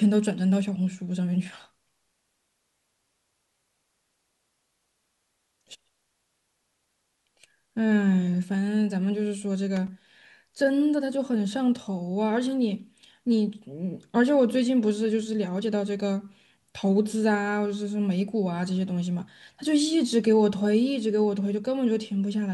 天都转战到小红书上面去了。哎，反正咱们就是说这个，真的他就很上头啊！而且你你嗯，而且我最近不是就是了解到这个投资啊，或者是美股啊这些东西嘛，他就一直给我推，一直给我推，就根本就停不下来，